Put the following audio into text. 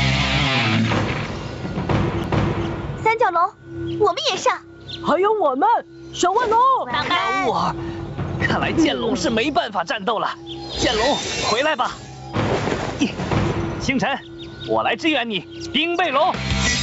可恶！看来剑龙是没办法战斗了。剑龙，回来吧！星辰，我来支援你。冰背龙，